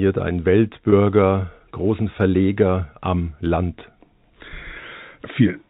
einen Weltbürger, großen Verleger am Land? Viel.